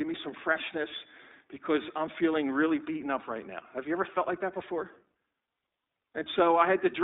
give me some freshness, because I'm feeling really beaten up right now. Have you ever felt like that before? And so I had to